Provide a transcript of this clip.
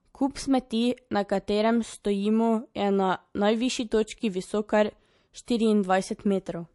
Kup smeti, na katerem stojimo, je na najvišji točki visok kar štiriindvajset metrov.